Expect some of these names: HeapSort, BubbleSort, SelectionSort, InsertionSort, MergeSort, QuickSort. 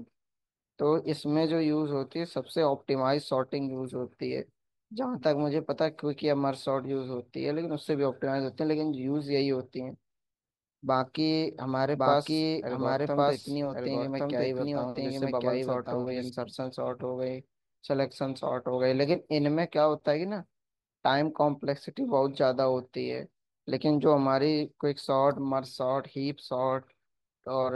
तो इसमें जो यूज होती है सबसे ऑप्टिमाइज सॉर्टिंग यूज होती है जहां तक मुझे पता है क्विक या मर्ज सॉर्ट यूज होती है लेकिन उससे भी ऑप्टिमाइज होती है लेकिन यूज यही होती है बाकी हमारे पास एल्गोरिथम तो इतनी होती हैं कि मैं क्या ही बताऊं जैसे बबल सॉर्ट हो गई इंसर्शन सॉर्ट हो गई सिलेक्शन सॉर्ट हो गई लेकिन इनमें क्या होता है कि ना टाइम कॉम्प्लेक्सिटी बहुत ज्यादा होती है लेकिन जो हमारी quick sort merge sort heap sort और